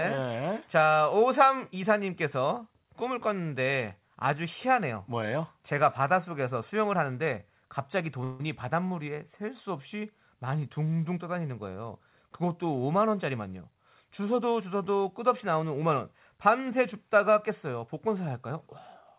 예. 자, 5324님께서 꿈을 꿨는데 아주 희한해요. 뭐예요? 제가 바닷속에서 수영을 하는데 갑자기 돈이 바닷물 위에 셀 수 없이 많이 둥둥 떠다니는 거예요. 그것도 5만 원짜리만요. 주소도 주소도 끝없이 나오는 5만 원. 밤새 줍다가 깼어요. 복권 사 할까요?